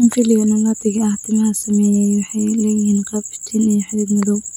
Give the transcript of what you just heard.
In piliga annulatiga ah, timaha saameeyaa waxay leeyihiin qaab iftiin iyo xidhid madow.